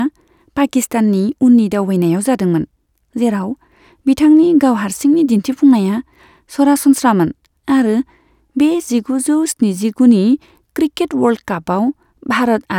पाकिस्ताननि उननि दावबायनायाव जादोंमोन, जेराव बिथांनि गाव हारसिंनि दिन्थिफुंनाया सरासनस्रामोन आरो बे जिगुजौ स्निजिगुनि क्रिकेट वर्ल्ड कापआव भारत